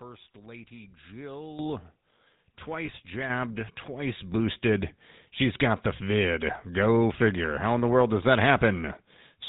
First Lady Jill twice jabbed, twice boosted. She's got the vid. Go figure. How in the world does that happen?